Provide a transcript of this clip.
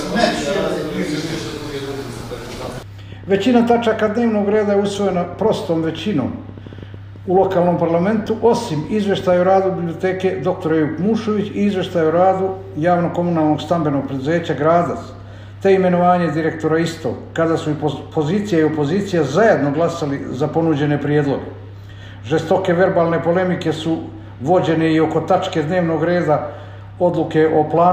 Većina tačaka dnevnog reda je usvojena prostom većinom u lokalnom parlamentu, osim izveštaja o radu biblioteke dr. Jug Mušović i izveštaja o radu javno-komunalnog stambenog preduzeća Gradac, te imenovanje direktora isto, kada su i pozicija i opozicija zajedno glasali za ponuđene prijedloge. Žestoke verbalne polemike su vođene i oko tačke dnevnog reda odluke o planu